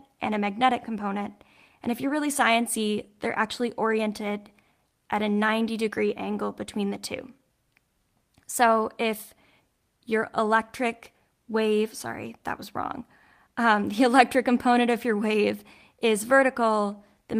and a magnetic component. And if you're really sciencey, they're actually oriented at a 90 degree angle between the two. So if your electric wave, sorry, that was wrong. Um, the electric component of your wave is vertical, the